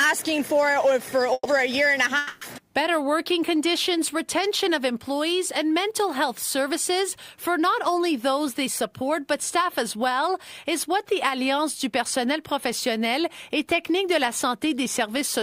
asking for for over a year and a half better working conditions, retention of employees, and mental health services for not only those they support but staff as well is what the Alliance du personnel professionnel et technique de la santé des services